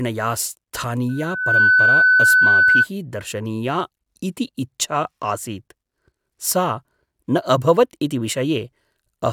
या स्थानीया परम्परा अस्माभिः दर्शनीया इति इच्छा आसीत् सा न अभवत् इति विषये